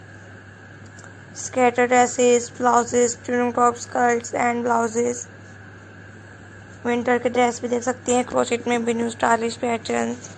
Skater dresses blouses student top skirts and blouses. Winter के dress भी देख सकती हैं क्रोशेट में भी न्यू स्टाइलिश पैटर्न